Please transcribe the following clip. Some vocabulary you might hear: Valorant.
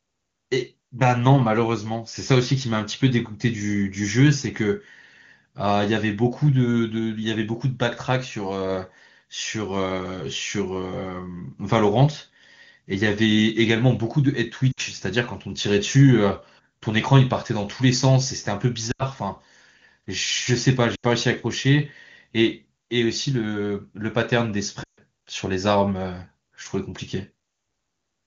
Et bah non, malheureusement, c'est ça aussi qui m'a un petit peu dégoûté du, du jeu, c'est que euh, il y avait beaucoup de, de il y avait beaucoup de backtrack sur euh, sur euh, sur euh, Valorant et il y avait également beaucoup de head twitch, c'est-à-dire quand on tirait dessus, euh, ton écran il partait dans tous les sens et c'était un peu bizarre. Enfin, je sais pas, j'ai pas réussi à accrocher et et aussi le le pattern des sprays sur les armes, euh, je trouvais compliqué.